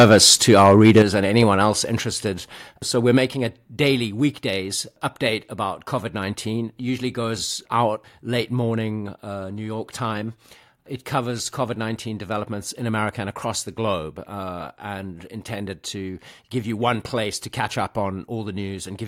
service to our readers and anyone else interested. So we're making a daily weekdays update about COVID 19, usually goes out late morning uh, New York time. It covers COVID 19 developments in America and across the globe uh, and intended to give you one place to catch up on all the news and give